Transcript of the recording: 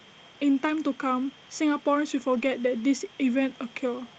in time to come Singaporeans will forget that this event occur